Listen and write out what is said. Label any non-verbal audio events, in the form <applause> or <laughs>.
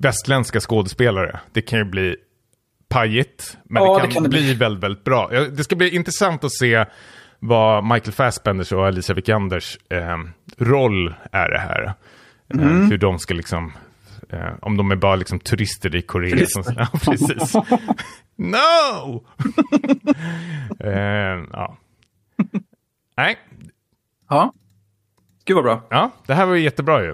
västländska skådespelare. Det kan ju bli pajigt, men ja, det, kan det, kan bli, bli väldigt, väldigt bra. Det ska bli intressant att se vad Michael Fassbenders och Alicia Vikanders eh, roll är det här. Ehm, mm. Eh, hur de ska liksom, eh, om de är bara liksom turister i Korea. Turister. Som, <laughs> ja, precis. <laughs> no! <laughs> Ehm, ja. Nej. Ja. Gud vad bra. Ja, det här var ju jättebra ju.